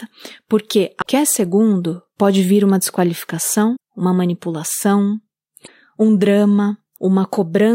porque qualquer segundo pode vir uma desqualificação, uma manipulação, um drama, uma cobrança